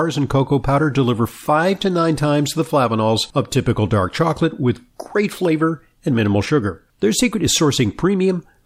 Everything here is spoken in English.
bars and cocoa powder deliver five to nine times the flavonols of typical dark chocolate with great flavor and minimal sugar. Their secret is sourcing premium,